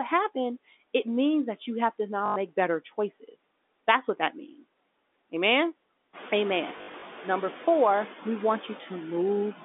happened. It means that you have to now make better choices. That's what that means. Amen. Amen. Number four, we want you to move